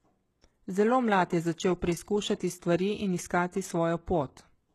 Zelo mlad je začel preizkušati stvari in iskati svojo pot.